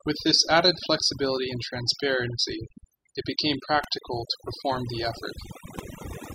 With this added flexibility and transparency, it became practical to perform the effort.